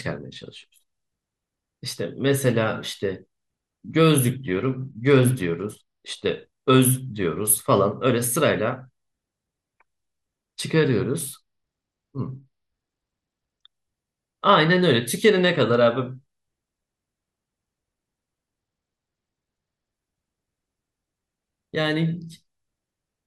çıkarmaya çalışıyoruz. İşte mesela işte gözlük diyorum, göz diyoruz. İşte öz diyoruz falan. Öyle sırayla çıkarıyoruz. Hı. Aynen öyle. Tükenene kadar abi. Yani